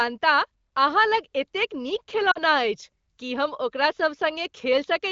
कान्ता, अहाँ लग एतेक नीक खेलौना अछि। की हम ओकरा सभ सङ्ग खेल सकैत